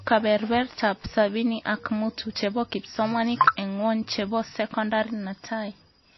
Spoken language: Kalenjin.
kebebertaab sabini ak mutu chebo kipsomanink eng ngwony chebo sokondar netai?